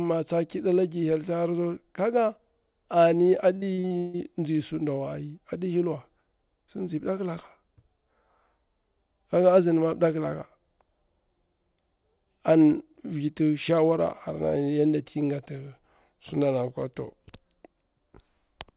kima ta ƙiɗa lagir hyel ka hal tinda kwa, kaga ani aɗi nzi suda wa ai, aɗi hilwa, ki nzi mdakilaka, an viti shawara yadda ti gatini sudani akwa to.